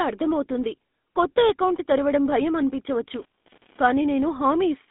అర్థమవుతుంది. కొత్త ఎకౌంటు తెరవడం భయం అనిపించవచ్చు, కానీ నేను హామీ